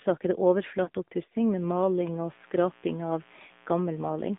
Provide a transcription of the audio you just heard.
er det overflateoppussing med maling og skraping av gammel maling.